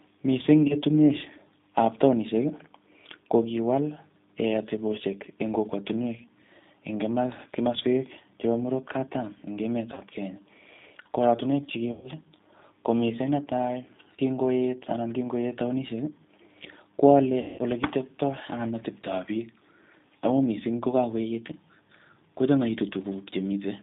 Mising etunetab taonisheki kokiwal ateboshek eng kokwotinwek eng kimoswek chepo murot katam en emetab Kenya korotinwek chekiwali ko mising netai kingoeet ana kingoeet taonisheki kowole ole kiteptoo Alan oteptaa biik akomising kokakoeti kochongoitu tuguk chemiten